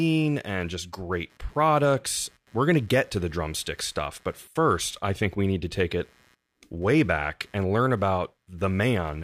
clean and just great products. We're going to get to the drumstick stuff, but first, I think we need to take it way back and learn about the man,